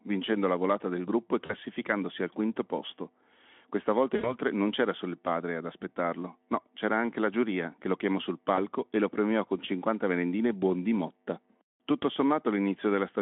vincendo la volata del gruppo e classificandosi al quinto posto. Questa volta inoltre non c'era solo il padre ad aspettarlo, no, c'era anche la giuria che lo chiamò sul palco e lo premiò con 50 merendine buon di motta. Tutto sommato l'inizio della